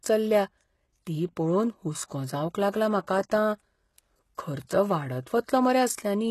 चल्ल्या ती पळोवन हुस्को जावंक लागला म्हाका आतां. खर्च वाडत वतलो मरे असल्यांनी.